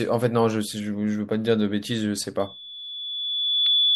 en fait, non, je sais, je, je veux pas te dire de bêtises, je sais pas.